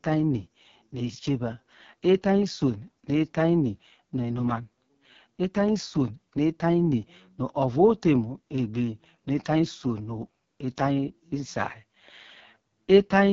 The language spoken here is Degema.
itany ini nu ishieva itany iswon nu itany ini nu inuman itany iswon nu itany ini nu ovu etem egbein nu itany iswon nu itany isay itany